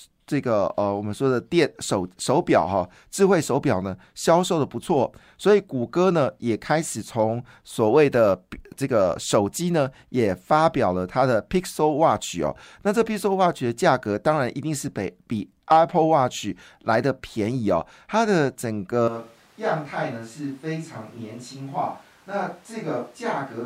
这个呃，我们说的电手手表哈，智慧手表呢销售的不错，所以谷歌呢也开始从所谓的这个手机呢，也发表了它的 Pixel Watch 哦。那这 Pixel Watch 的价格当然一定是比比 Apple Watch 来的便宜哦。它的整个样态呢是非常年轻化。那这个价格